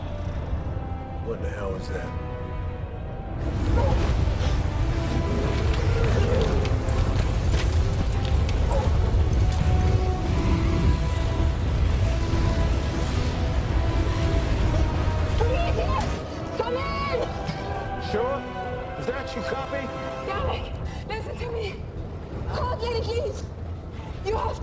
What the hell is that? Is that you copy? Yannick, listen to me. Can't let it leave. You have